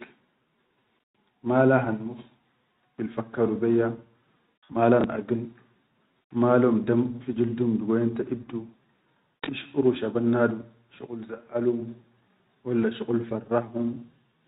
malahan mukh bifakkaru beyya, malahan agil, malom dam fi jildum yamta ibdu ishuru shabannadum, shuqul zaʼalum walla shuqul farrahum